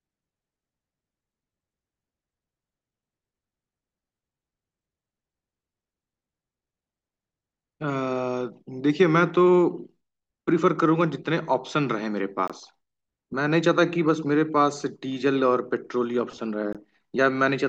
अ, देखिए मैं तो प्रिफर करूंगा जितने ऑप्शन रहे मेरे पास मैं नहीं चाहता कि बस मेरे पास डीजल और पेट्रोल ही ऑप्शन रहे या मैं नहीं